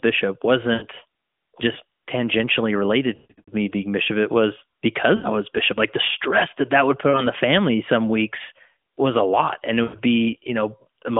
bishop wasn't just tangentially related to me being bishop. It was because was bishop. Like the stress that that would put the family some weeks was a lot. And it be, you know,